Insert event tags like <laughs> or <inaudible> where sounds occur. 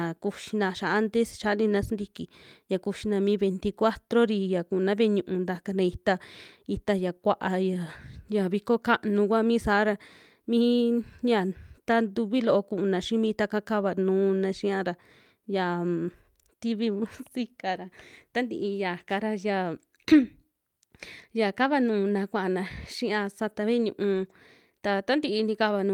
kuxina ya antes xianina sintiki ya kuxina mi veinticuatro'ri ya kuuna ve'e ñu'u takan itaa, itaa ya kua'a ya, ya viko kanu kua mi saa ra, miin ya ta tuvi loo kuna xii ita'ka kava nu'una xia ra yamm tivi <laughs> musica'ra tantii yaka ra ya <noise> yaka nuuna kuana xiiya saata ve'e ñu'ú, ta tantii nikava